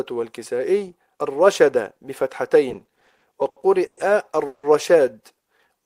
والكسائي الرشد بفتحتين وقرئ الرشاد